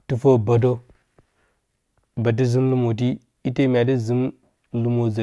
tɨfə bətə, bətɨ zɨm lɨmoti, ite mye dɨ zɨm lɨmo